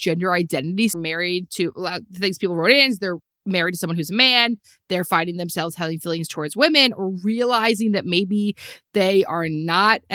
gender identity married to. A lot of things people wrote in is they're married to someone who's a man, they're finding themselves having feelings towards women or realizing that maybe they are not